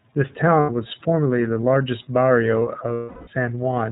This town was formerly the largest barrio of San Juan,